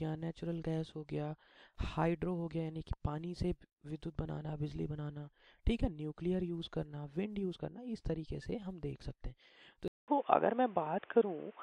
गया natural gas हो गया हाइड्रो हो गया यानी कि पानी से विद्युत बनाना बिजली बनाना ठीक है न्यूक्लियर यूज़ करना विंड यूज़ करना इस तरीके से हम देख सकते हैं तो देखो अगर मैं बात करूँ